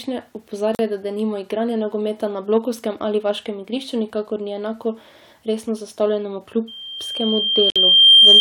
opozarja, da denimo igranje nogometa na blokovskem ali vaškem igrišču nikakor ni enako resno zastavljenemu klubskemu delu: